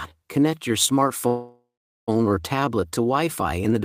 connect your smartphone or tablet to Wi-Fi in the